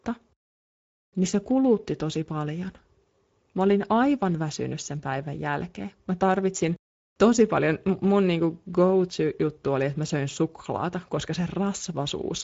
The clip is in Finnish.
niin se kulutti tosi paljon. Mä olin aivan väsynyt sen päivän jälkeen. Mä tarvitsin tosi paljon, mun niinku go-to-juttu oli, että mä söin suklaata, koska se rasvasuus